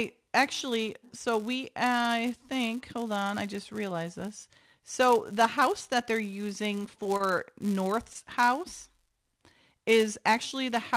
actually, so we, I think, hold on, I just realized this. So the house that they're using for North's house is actually the